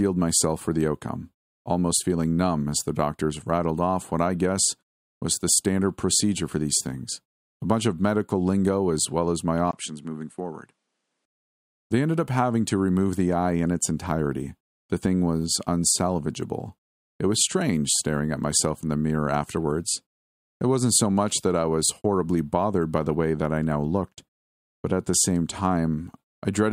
myself for the outcome, almost feeling numb as the doctors rattled off what I guess was the standard procedure for these things a bunch of medical lingo as well as my options moving forward. They ended up having to remove the eye in its entirety. The thing was unsalvageable. It was strange staring at myself in the mirror afterwards, it wasn't so much that I was horribly bothered by the way that I now looked, but at the same time, I dreaded